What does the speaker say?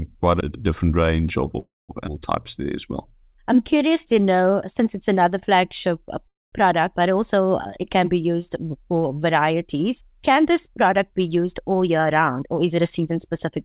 quite a different range of, of animal types there as well. I'm curious to know, since it's another flagship product, but also uh, it can be used for varieties, can this product be used all year round or is it a season specific